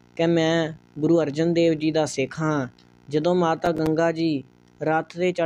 ਕਿ ਮੈਂ ਗੁਰੂ ਅਰਜਨ ਦੇਵ ਜੀ ਦਾ ਸਿੱਖ ਹਾਂ ਜਦੋਂ ਮਾਤਾ ਗੰਗਾ ਜੀ ਰੱਥ 'ਤੇ ਚੜ